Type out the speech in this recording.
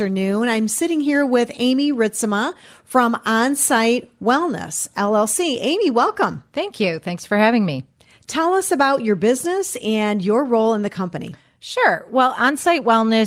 afternoon. I'm sitting here with Amy Ritsema from Onsite Wellness LLC. Amy, welcome. Thank you. Thanks for having me. Tell us about your business and your role in the company. Sure. Well, Onsite Wellness